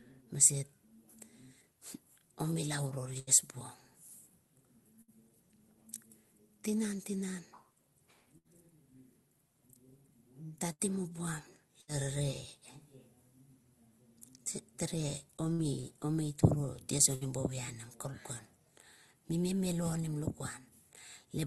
maset, omila uro ties buong. Tinan, tinan tatimup buam larare, rare omeit urio ties onim bovianam karukan, mime melo onim lakuan eba